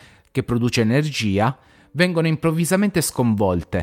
che produce energia vengono improvvisamente sconvolte